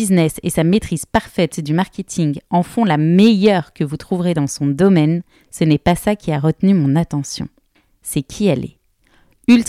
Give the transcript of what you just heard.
business et sa maîtrise parfaite du marketing en font la meilleure que vous trouverez dans son domaine, ce n'est pas ça qui a retenu mon attention. C'est qui elle est. Ultra